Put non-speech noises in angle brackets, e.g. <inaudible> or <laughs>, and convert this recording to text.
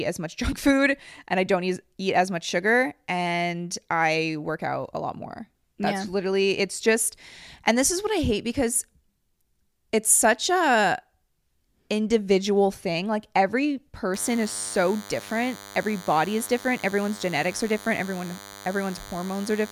as much <laughs> junk food and i don't eat, eat as much sugar and i work out a lot more that's yeah. literally it's just and this is what i hate because it's such a individual thing. Like every person is so different. Every body is different. Everyone's genetics are different. Everyone everyone's hormones are